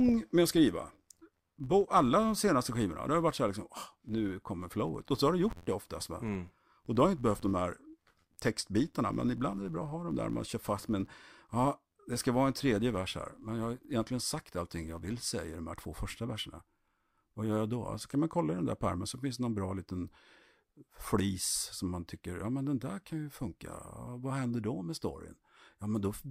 med att skriva, alla de senaste skivorna, då har det varit så här liksom, nu kommer flowet. Och så har du gjort det oftast va. Mm. Och då har jag inte behövt de här textbitarna, men ibland är det bra att ha dem där, man kör fast, men ja, det ska vara en tredje vers här. Men jag har egentligen sagt allting jag vill säga i de här två första verserna. Vad gör jag då? Så kan man kolla i den där pärmen så finns det någon bra liten flis som man tycker, ja men den där kan ju funka. vad händer då med storyn? Ja men då